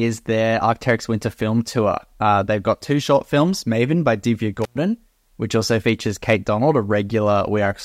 is their Arcteryx Winter Film Tour. Uh, they've got two short films Maven by Divya Gordon, which also features Kate Donald, a regular We Are